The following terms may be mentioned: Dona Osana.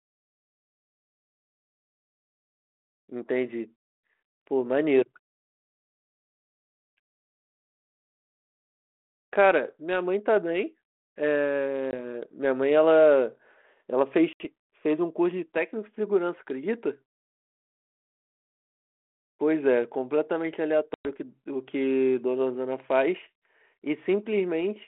Entendi. Pô, maneiro. Cara, minha mãe tá bem. É, Minha mãe, ela, ela fez, fez um curso de técnico de segurança, acredita? Pois é, completamente aleatório o que, o que Dona Osana faz. E simplesmente